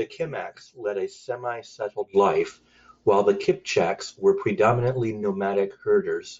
Kimaks led a semi-settled life, while the Kipchaks were predominantly nomadic herders.